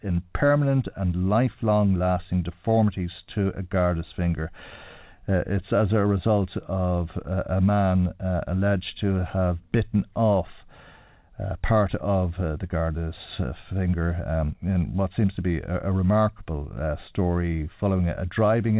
in permanent and lifelong lasting deformities to a Garda's finger. Uh, it's as a result of uh, a man uh, alleged to have bitten off uh, part of uh, the Garda's uh, finger um, in what seems to be a, a remarkable uh, story following a, a, driving